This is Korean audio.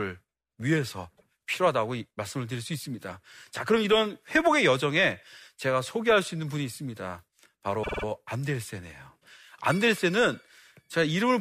위해서 필요하다고 말씀을 드릴 수 있습니다. 자, 그럼 이런 회복의 여정에 제가 소개할 수 있는 분이 있습니다. 바로 안델센이에요. 안델센은 제가 이름을